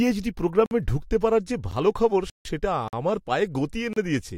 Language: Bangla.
পিএইচডি প্রোগ্রামে ঢুকতে পারার যে ভালো খবর, সেটা আমার পায়ে গতি এনে দিয়েছে!